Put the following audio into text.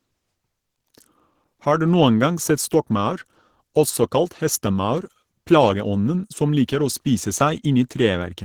Har du noen gang sett stokkmaur, også kalt hestemaur, plageånden som liker å spise seg inn i treverket?